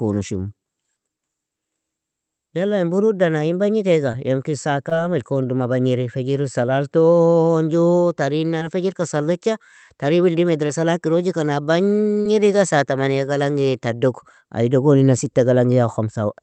kon ushimu, yala in burudan ayin bagnikeaga yemkin saa kamil kon duma bagniri, fajiren salalton ju tarinnan fejirka salecha, tarin wildi medresa lakirojikan, abagniriga saa تمنية galangi tadduku, ay dugon inna ستة galangi ya خمسة